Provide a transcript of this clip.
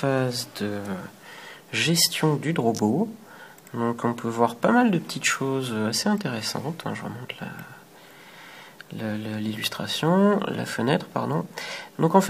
de gestion du robot. Donc on peut voir pas mal de petites choses assez intéressantes. Hein. Je remonte la, l'illustration, la fenêtre, pardon. Donc en